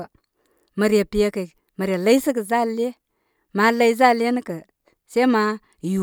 mə re pe kə' ma re ləysəgə' zal iyə ma ləy zal iyə nə' kə' sai ma